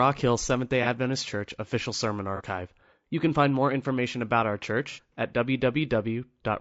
Rock Hill Seventh day Adventist Church official sermon archive. You can find more information about our church at